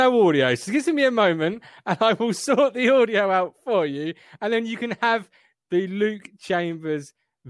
no audio. So give me a moment and I will sort the audio out for you. And then you can have the Luke Chambers